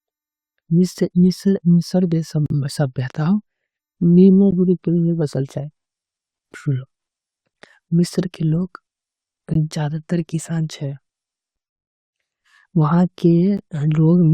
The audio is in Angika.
मिस्र के लोग कृषि करे छे मिस्र के लोग। मिट्टी के बने